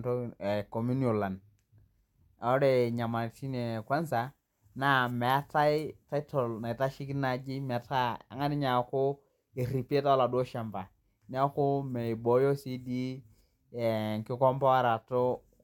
le communal land. Na ore nyamalatin e kwansa na meetae title naitasheki naji metaa eng'as ninye aku erripiet oladuo shamba. Neeku miboyo si di enkikomboaroto